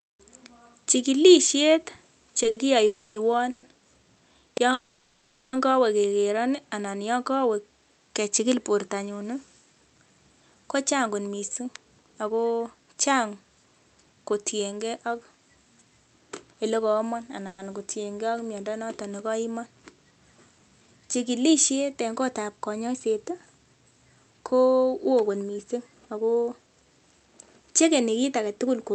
Chikilisiet chekiyoiwon yon kowe kekeron ih anan yon kowe kechikil bortonyun ih ko chang kot missing ako chang kotiengee ak elekoomon anan kotiengee ak miondo noton nekoimon chikilisiet en kotab konyoiset ih ko oo kot missing ako chekeni kit aketugul